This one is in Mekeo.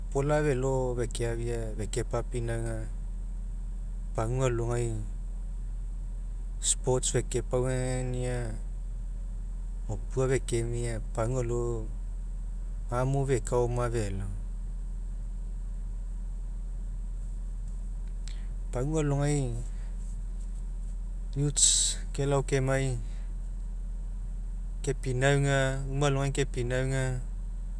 Aopola felo fekeafia fekepapinauga pagua alogai sports feke pauegenia opua fekemia pagua alo gaa mo feka oma felao. Pagua alogai youths kelao kemai kepinauga, una alogai kepinauga